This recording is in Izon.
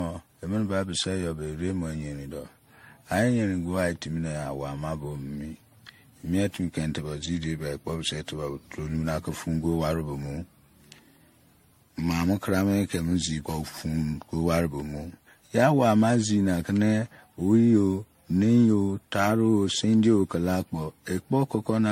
bo e mini ba bisi yo be eree mo yerin do a eyerin geai timi ne awoun ama bo mini mi emie timi keni tubou zi de bia ekpo bisi tubou trenu mu na ki fun-go-wari bi onir maamo karamo ye ke mo zi kpo fun-go-wari no anu ye awpu ama zi na kini